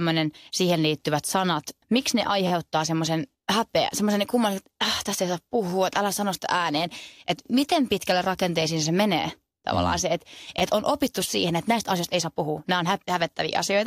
tämmöinen siihen liittyvät sanat, miksi ne aiheuttaa semmoisen häpeä, semmoisen niin kumman, että äh, tästä ei saa puhua, että älä sano sitä ääneen. Että miten pitkälle rakenteisiin se menee – Tavallaan mm. se, että, että on opittu siihen, että näistä asioista ei saa puhua. Nämä on hä- hävettäviä asioita.